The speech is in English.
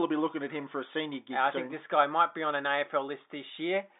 will be looking at him for a senior gig. I soon. think this guy might be on an AFL list this year.